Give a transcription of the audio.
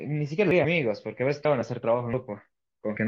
ni siquiera diría amigos, porque a veces te obligaban a hacer trabajo en grupo con que